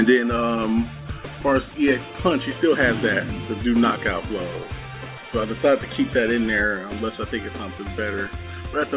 then, um, as EX punch, he still has that to do knockout blows. So I decided to keep that in there unless I think it's something better. But at the